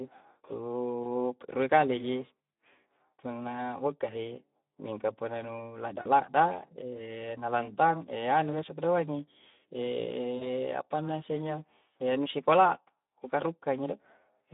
ku ruikalle ji. Punna bokka hee, mingka pona nu ladda-ladda na lantang anu sokuru' wagi apana seng nyo nu sikola' rukka-rukka i' do